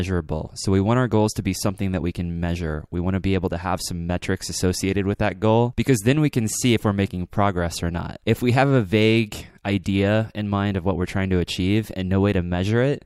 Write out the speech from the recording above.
measurable. So we want our goals to be something that we can measure. We want to be able to have some metrics associated with that goal because then we can see if we're making progress or not. If we have a vague idea in mind of what we're trying to achieve and no way to measure it,